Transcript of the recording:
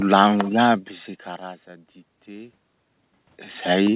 Volagno iaby ze karaza dite zay